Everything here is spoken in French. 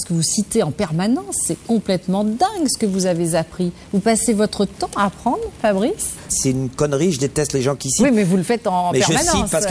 ce que vous citez en permanence. C'est complètement dingue ce que vous avez appris. Vous passez votre temps à apprendre, Fabrice C'est une connerie, je déteste les gens qui citent. Oui, mais vous le faites en permanence. Mais je cite parce qu'il